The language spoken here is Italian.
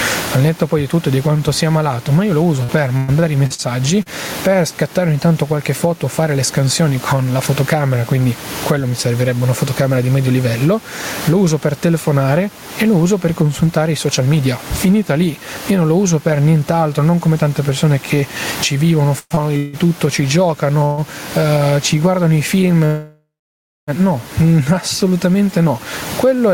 al netto poi di tutto di quanto sia malato ma io lo uso per mandare i messaggi per scattare ogni tanto qualche foto fare le scansioni con la fotocamera quindi quello mi servirebbe una fotocamera di medio livello lo uso per telefonare e lo uso per consultare i social media. Finita lì, io non lo uso per nient'altro, non come tante persone che ci vivono, fanno di tutto, ci giocano, eh, ci guardano i film. No, mm, assolutamente no. Quello è